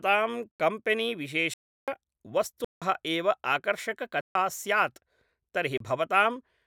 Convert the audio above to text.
भवतां कम्पेनीविशेषस्य वस्तुतः एव आकर्षककथा स्यात् तर्हि भवतां